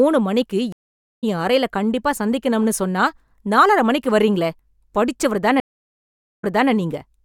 மூணு மணிக்கு என் அறைல கண்டிப்பா சந்திக்கணும்னு சொன்னா, நாலரை மணிக்கு வர்றீங்களே, படிச்சவர் தான நீங்க?